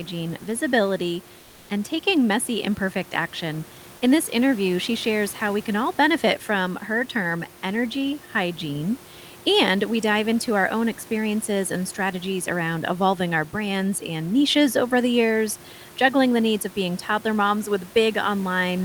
hygiene, visibility, and taking messy, imperfect action. In this interview, she shares how we can all benefit from her term energy hygiene, and we dive into our own experiences and strategies around evolving our brands and niches over the years, juggling the needs of being toddler moms with big online